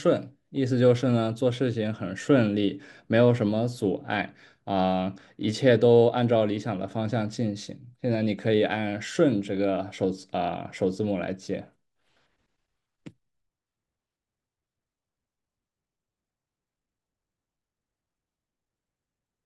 顺，意思就是呢，做事情很顺利，没有什么阻碍啊，一切都按照理想的方向进行。现在你可以按“顺”这个首字啊、首字母来接。